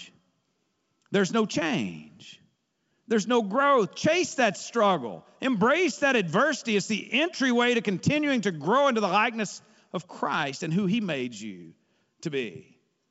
there's no change, there's no growth. Chase that struggle, embrace that adversity. It's the entryway to continuing to grow into the likeness of Christ and who He made you to be.